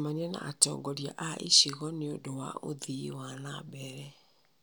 na atongoria a icigo nĩ ũndũ wa ũthii wa na mbere.